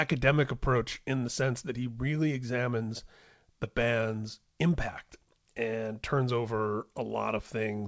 academic approach in the sense that he really examines the band's impact and turns over a lot of things